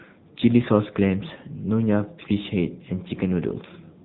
Chilli Sauce Clams Nonya Fish Head and Chicken Noodles